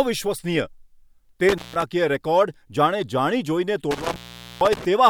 અવિશ્વસનીય! તે નાણાકીય રેકોર્ડ જાણે જાણીજોઈને તેવા